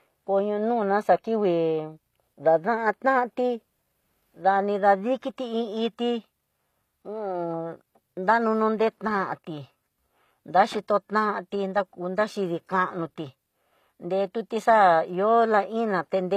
koinon xakingui, nadatantí dani dadikiti i iintí, danuno detatí daxhitotanti, nrakuda xhidikanuti, detuti xa ihó la iná, tendeto